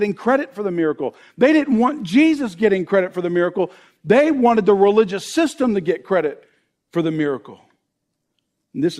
credit for the miracle. They didn't want Jesus getting credit for the miracle. They wanted the religious system to get credit for the miracle. And this